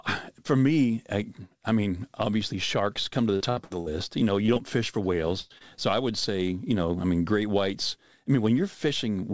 for me, I, I, mean, obviously sharks come to the top of the list. You know, you don't fish for whales, so I would say, you know, I mean, great whites. I mean, when you're fishing